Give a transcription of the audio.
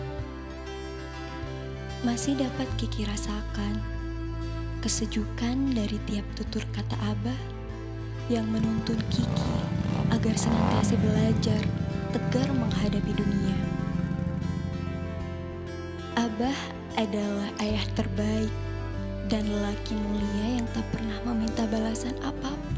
Masih dapat Kiki rasakan Kesejukan dari tiap tutur kata Abah Yang menuntun Kiki agar senantiasa belajar, tegar menghadapi dunia. Abah adalah ayah terbaik dan lelaki mulia yang tak pernah meminta balasan apapun